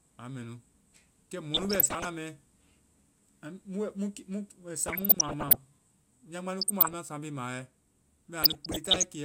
a mɛ nu. Kɛ mɔnu bɛ sáana mɛ, mu-mu-mu bɛ-saŋ mu mua ma, nyaŋgba nu kumba ma saŋ bii ma wɛ. Bɛma a nu kpe taayɛ kiiɛ.